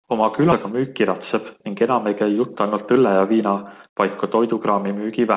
Oma külapoes aga müük kiratseb ning enam ei käi jutt ainult õlle ja viina, vaid ka toidukraami müügi